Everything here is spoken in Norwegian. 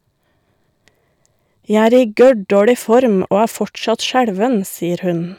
- Jeg er i gørrdårlig form og er fortsatt skjelven, sier hun.